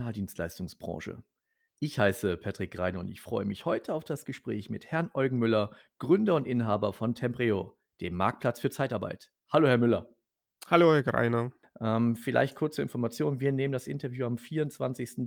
Personaldienstleistungsbranche. Ich heiße Patrick Reine und ich freue mich heute auf das Gespräch mit Herrn Eugen Müller, Gründer und Inhaber von Tempreo, dem Marktplatz für Zeitarbeit. Hallo, Herr Müller. Hallo, Herr Greiner. Ähm, vielleicht kurze Information. Wir nehmen das Interview am